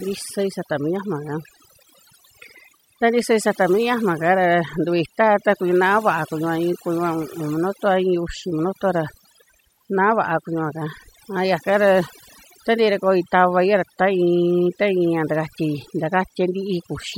nti soi sa mi ña ma ka, ta nti soi sa ta mi ka ra ntu vi ta ya ta na'a va'a ku ñu'a ku ñu a ii úun minuto a in, uxi minuto ra, na'a va ku ñu a ka. A ya ka ra ta nti ra koi ta va i ya ra ta iin, ta iin a nti ka stia i nta ka stia nti'i ku xi